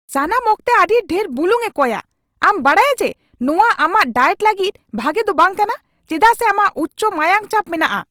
ᱥᱟᱱᱟᱢ ᱚᱠᱛᱮ ᱟᱹᱰᱤ ᱰᱷᱮᱨ ᱵᱩᱞᱩᱝ ᱮ ᱠᱚᱭᱼᱟ ! ᱟᱢ ᱵᱟᱰᱟᱭᱟ ᱡᱮ ᱱᱚᱶᱟ ᱟᱢᱟᱜ ᱰᱟᱭᱮᱴ ᱞᱟᱹᱜᱤᱫ ᱵᱷᱟᱜᱮ ᱫᱚ ᱵᱟᱝ ᱠᱟᱱᱟ ᱪᱮᱫᱟᱜ ᱥᱮ ᱟᱢᱟᱜ ᱩᱪᱪᱚ ᱢᱟᱭᱟᱝ ᱪᱟᱯ ᱢᱮᱱᱟᱜᱼᱟ ᱾